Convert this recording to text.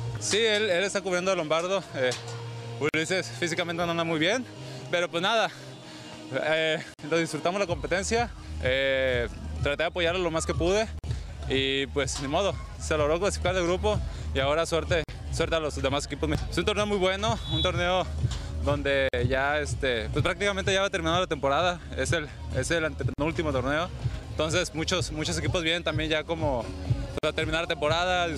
Sí, él, está cubriendo a Lombardo, eh, Ulises físicamente no anda muy bien, pero pues nada, eh, lo disfrutamos la competencia, eh, traté de apoyarlo lo más que pude y pues ni modo, se logró clasificar de grupo y ahora suerte, suerte a los demás equipos. Es un torneo muy bueno, un torneo donde ya este, pues prácticamente ya va terminando la temporada, es el, es el torneo, entonces muchos, muchos equipos vienen también ya como para pues, terminar la temporada,